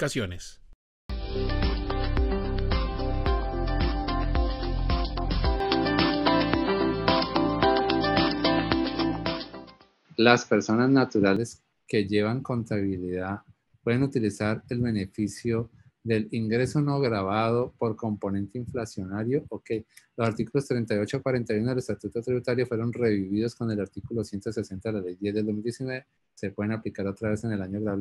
notificaciones. Las personas naturales que llevan contabilidad pueden utilizar el beneficio del ingreso no grabado por componente inflacionario. que los artículos 38 y 41 del Estatuto Tributario fueron revividos con el artículo 160 de la Ley 10 del 2019 se pueden aplicar otra vez en el año grado